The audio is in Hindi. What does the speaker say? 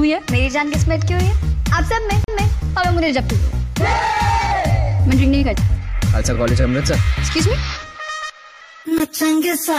हुई है मेरी जान किस में अटकी हुई है आप सब में और मैं मुझे जबकि मैं ड्रिंक नहीं करती अच्छा कॉलेज अमृतसर एक्सक्यूज मी नचेंगे